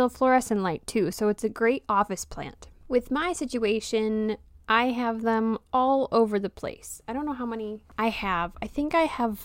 fluorescent light too, so it's a great office plant. With my situation, I have them all over the place. I don't know how many I have. I think I have,